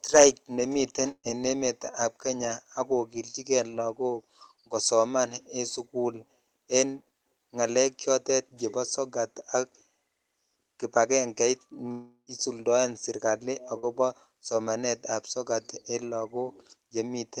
strike nemiten en emetab Kenya ak kokilchike lokok kosoman en sukul en ng'alek chotet chebo sokat ak kibakeng'eit neisuldoen sirkali akobo somanetab sokat en lokok chemiten